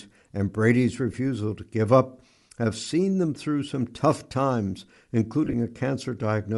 and Brady's refusal to give up have seen them through some tough times, including a cancer diagnosis